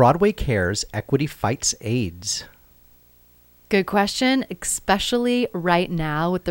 Broadway Cares Equity Fights AIDS? Good question, especially right now with the